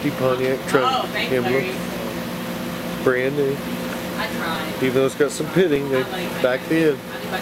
Pontiac Trump oh, emblem. you. Brand new. I tried. Even though it's got some pitting, they back then,